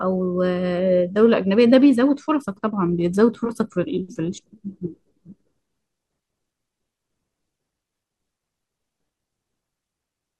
او دوله اجنبيه ده بيزود فرصك طبعا بيزود فرصك في ال- في الش-